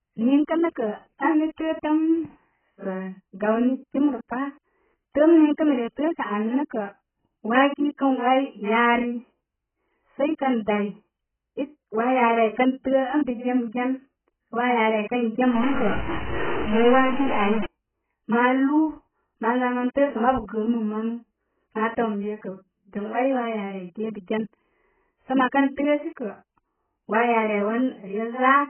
Niŋkə' nə' kə' ən mi təə tə'ə'm sə' gawni kim rə pā tə'ə'm niŋkə' mi re tə'ə'kə ami nə' kə, waaki kən oy yari, sə i kən day waari ai kən tə'ə, ən be gemgen, waari ai kən gem nə'kə', mo waaki ai, ma lūū ma za ma təə'sə mabu gəə manu ma tə'ə' mə be kə' ben way waayari kə' gebegen so makə təəsi kə, waa yari ai wan re zakə-